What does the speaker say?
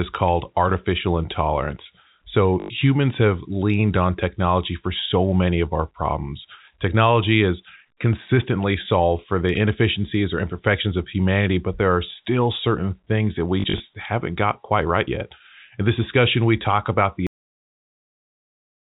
is called Artificial Intolerance. So, humans have leaned on technology for so many of our problems. Technology is consistently solved for the inefficiencies or imperfections of humanity, but there are still certain things that we just haven't got quite right yet. In this discussion, we talk about the